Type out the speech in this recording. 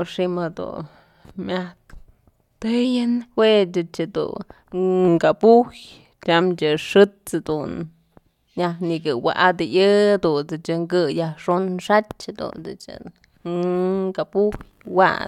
xi'im myaj tëyën juëch ëch dun kabujyë tyam je'e xët's dun nyaj nëkëwa'atëyë dunt's chën kë yajxon xach, jadunt's chë keëbujyë wat's.